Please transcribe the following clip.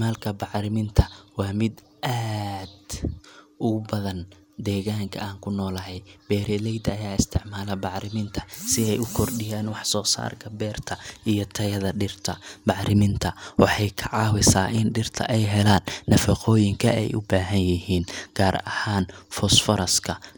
bacriminta waa mid aad u badan deegaanka aan ku noolahay. Beeralayda ayaa isticmaala bacriminta si ay u kordhiyaan wax-soo-saarka beerta iyo tayada dhirta. Bacriminta waxay ka caawisaa in dhirta ay helaan nafaqooyinka ay u baahan yihiin, gaar ahaan fosfooraska,